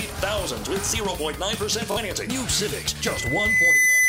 thousands with 0.9% financing. New Civics, just $149 a